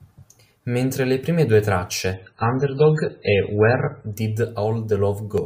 Mentre le prime due tracce, "Underdog" e "Where Did All the Love Go?